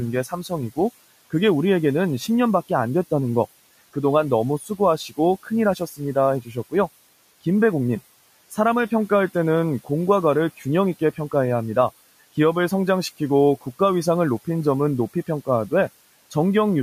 게 삼성이고 그게 우리에게는 10년밖에 안 됐다는 거. 그동안 너무 수고하시고 큰일 하셨습니다 해주셨고요. 김배공님, 사람을 평가할 때는 공과 가를 균형 있게 평가해야 합니다. 기업을 성장시키고 국가 위상을 높인 점은 높이 평가하되 정경